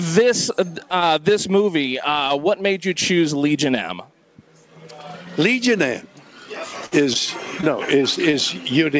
this, uh, this movie, uh, what made you choose Legion M? Legion M is no is is unique.